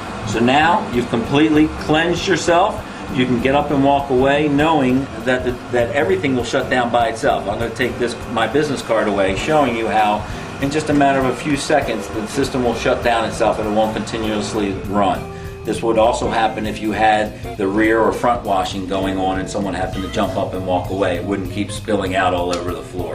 So now you've completely cleansed yourself you can get up and walk away knowing that, the, that everything will shut down by itself. I'm going to take this my business card away, showing you how in just a matter of a few seconds the system will shut down itself and it won't continuously run. This would also happen if you had the rear or front washing going on and someone happened to jump up and walk away. It wouldn't keep spilling out all over the floor.